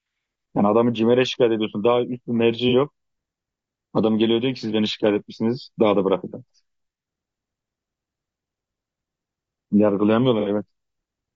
Yani adamı CİMER'e şikayet ediyorsun. Daha üst bir merci yok. Adam geliyor diyor ki siz beni şikayet etmişsiniz. Daha da bırakacağım. Yargılayamıyorlar evet.